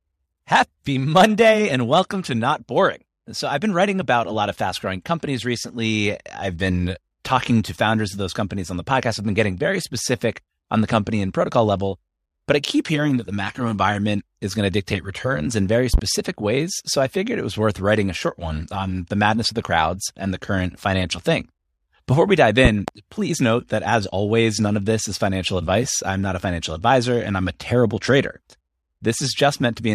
Happy Monday and welcome to Not Boring. So, I've been writing about a lot of fast growing companies recently. I've been talking to founders of those companies on the podcast. I've been getting very specific on the company and protocol level, but I keep hearing that the macro environment is going to dictate returns in very specific ways. So, I figured it was worth writing a short one on the madness of the crowds and the current financial thing. Before we dive in, please note that as always, none of this is financial advice. I'm not a financial advisor and I'm a terrible trader. This is just meant to be